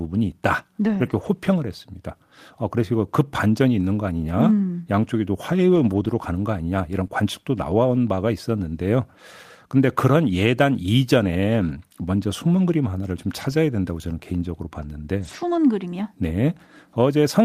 부분이 있다. 네. 이렇게 호평을 했습니다. 어, 그래서 이거 급 반전이 있는 거 아니냐. 음. 양쪽에도 화해의 모드로 가는 거 아니냐. 이런 관측도 나와온 바가 있었는데요. 근데 그런 예단 이전에 먼저 숨은 그림 하나를 좀 찾아야 된다고 저는 개인적으로 봤는데 숨은 그림이요? 네. 어제